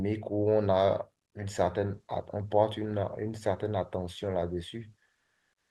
où on a une certaine, at- on porte une, une certaine attention là-dessus.